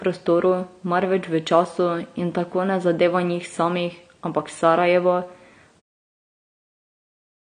prostoru, marveč v času in tako ne zadeva njih samih, ampak Sarajevo, so ob razstavi zapisali